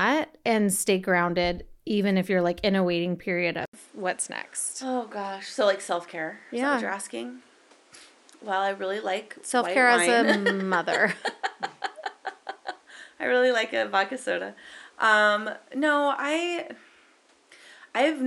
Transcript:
that and stay grounded even if you're like in a waiting period of what's next? Oh gosh. So like self care. Is yeah. you're asking? well, I really like self care as a mother. I really like a vodka soda. Um, no, I I have